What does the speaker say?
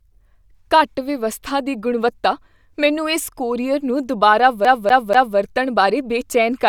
ਘੱਟ ਵਿਵਸਥਾ ਦੀ ਗੁਣਵੱਤਾ ਮੈਨੂੰ ਇਸ ਕੋਰੀਅਰ ਨੂੰ ਦੁਬਾਰਾ ਵਰਤਣ ਬਾਰੇ ਬੇਚੈਨ ਕਰ